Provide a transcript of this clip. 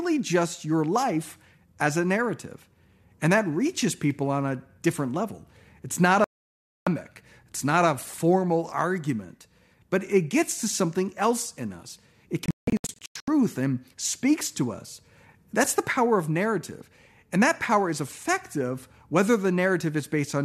just your life as a narrative. And that reaches people on a different level. It's not polemic, it's not a formal argument, but it gets to something else in us. It conveys truth and speaks to us. That's the power of narrative. And that power is effective whether the narrative is based on